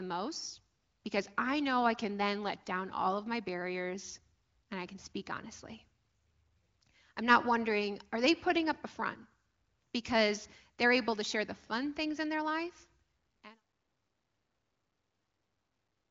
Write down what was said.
most because I know I can then let down all of my barriers and I can speak honestly. I'm not wondering, are they putting up a front because they're able to share the fun things in their life and also the failures? And that gives me